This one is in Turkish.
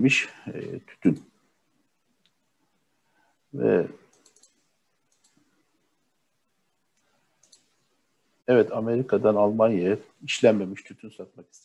e, tütün. Ve Evet Amerika'dan Almanya'ya işlenmemiş tütün satmak